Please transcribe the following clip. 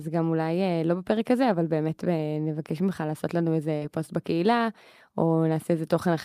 אז גם אולי אה, לא בפרק הזה, אבל באמת אה, נבקש ממך לעשות לנו איזה פוסט בקהילה, או נעשה איזה תוכן אחר